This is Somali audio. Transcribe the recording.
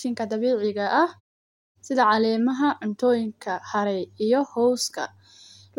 qashinka dabiciga aah sidha calemaha, cuntoyinka iyo cawska